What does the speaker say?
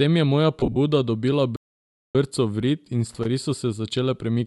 tem je moja pobuda dobila brco v rit in stvari so se začele